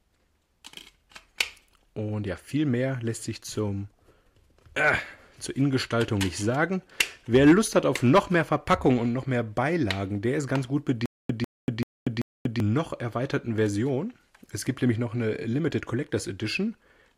Und ja, viel mehr lässt sich zum, äh, zur Innengestaltung nicht sagen. Wer Lust hat auf noch mehr Verpackung und noch mehr Beilagen, der ist ganz gut bedient noch erweiterten Version. Es gibt nämlich noch eine Limited Collectors Edition.